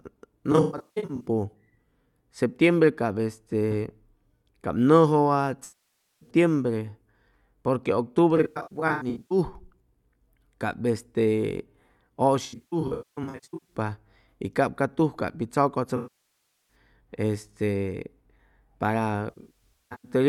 jʉwa tiempu, septiembre cap este nʉʉ jʉwa septiembre porque octubre cap wanin tuj cap este ʉshi tuj hʉy nʉmjayshucpa y cap ca tuj cap pi chʉcʉ tzʉcpa este para